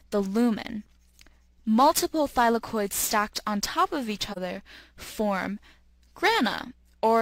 the lumen. Multiple thylakoids stacked on top of each other form grana, or